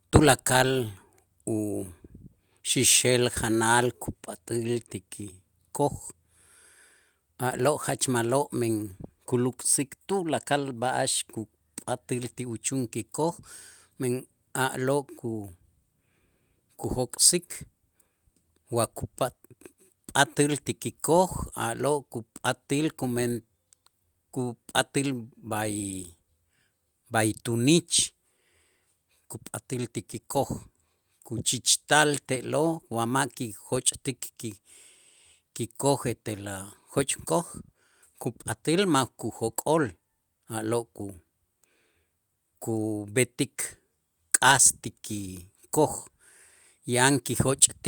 tulakal u xixel janal kupat'äl ti kikoj a'lo' jach ma'lo' men kuluk'sik tulakal b'a'ax kupat'äl ti uchun kikoj men a'lo' ku- kujok'sik wa kupa pat'äl ti kikoj a'lo' kupat'äl kumen kupat'äl b'ay b'ay tunich kupat'äl ti kikoj kuchichtal te'lo' wa ma' kijoch'tik ki- kikoj etel a' joch'koj kupat'äl ma' kujok'ol, a'lo' ku- kub'etik k'as ti kikoj yan kijoch'tik